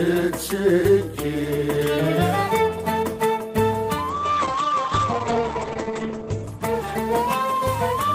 سكين